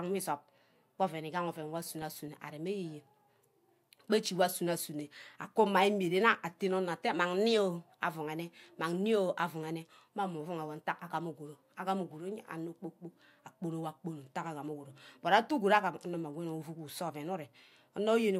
uwang wi subby mbakk ouen igaha ouen wo asuno asuno akuma imeren atene onor ate mmang ini ooh avu orne umang meh uvuroowor ntack agam uguru agam uguru abe mpo por agbornowo agborno ntack agam uguru but atte uguru agam onor mma gony wo ivuk wor ise mme ouen ure onor uyeni